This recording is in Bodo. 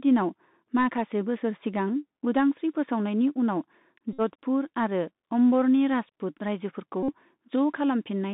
दिनाव, माखासे बोसोर सिगां उदांस्रि फोसावनायनि उनाव जधपुर आरो अम्बरनि राजपुत रायजोफोरखौ ज' खालामफिननाय